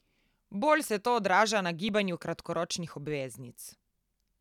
Bolj se to odraža na gibanju kratkoročnih obveznic.